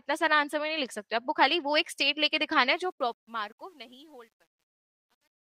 इतना सारा आंसर में नहीं लिख सकते आपको खाली वो एक स्टेट लेके दिखाना है जो मार्कोव नहीं होल्ड करता है अगर वो